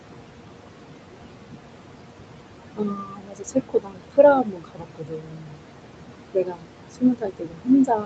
아 맞아 체코 나는 프라하 한번 가봤거든 내가 스무 살 때 이제 혼자, 나